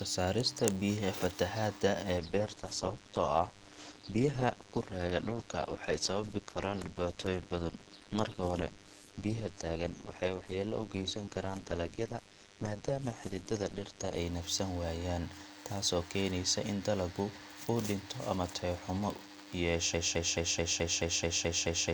ka saarista biyaha fatahaadda ee beerta sababtoo ah biyaha ku raaga dhulka waxay sababi karaan dhibaatooyin badan. Marka hore, biyaha taagan waxay waxyeello u geysan karaan dalagyada maadaama xididdada dhirta ay neefsan waayaan, taasoo keeneysa in dalaggu uu dhinto ama tayo xumo yeesho.